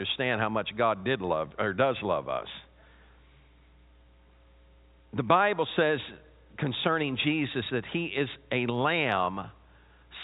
understand how much God did love or does love us. The Bible says concerning Jesus that he is a lamb